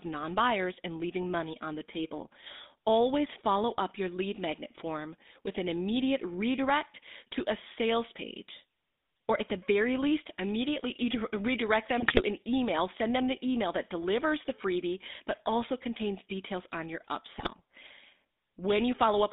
non buyers and leaving money on the table. Always follow up your lead magnet form with an immediate redirect to a sales page. Or at the very least, immediately redirect them to an email. Send them the email that delivers the freebie, but also contains details on your upsell. When you follow up